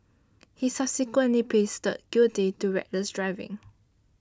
he subsequently please the guilty to reckless driving